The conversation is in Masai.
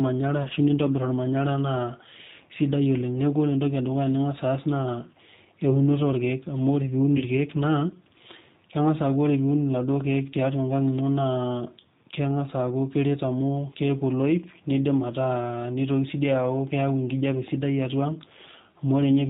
olmanyara naa sidai oleng Ore enedukuya naa eunoto oolkiek amu keeku oloip nidim ataa nitoki sii aaku keyau enkijape sidai atwa ang